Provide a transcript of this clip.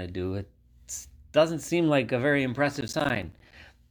to do, it doesn't seem like a very impressive sign.